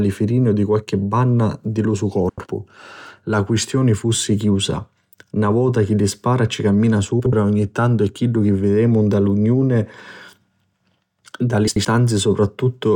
li filinii di qualchi banna di lu so corpu. La qustioni fussi chiusa. Na vota chi li spara ci camina supra e ogni tantu è chiddu chi videmu nta li gnuni auti di li stanzi soprattuttu